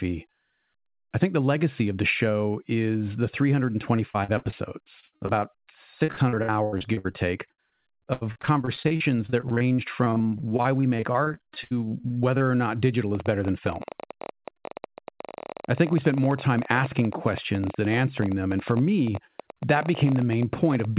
I think the legacy of the show is the 325 episodes, about 600 hours, give or take, of conversations that ranged from why we make art to whether or not digital is better than film. I think we spent more time asking questions than answering them. And for me, that became the main point of being